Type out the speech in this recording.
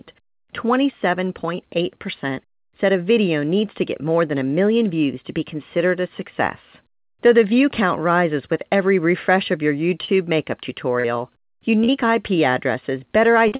27.8% said a video needs to get more than a million views to be considered a success. Though the view count rises with every refresh of your YouTube makeup tutorial, unique IP addresses better